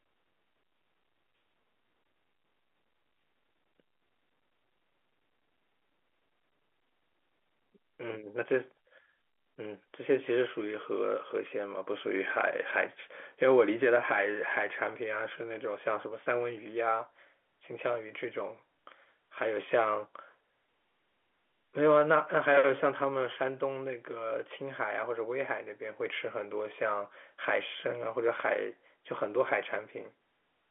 嗯，那这嗯，这些其实属于河河鲜嘛，不属于海海，因为我理解的海海产品啊，是那种像什么三文鱼呀、金枪鱼这种，还有像没有啊，那那还有像他们山东那个青海啊或者威海那边会吃很多像海参啊或者海就很多海产品，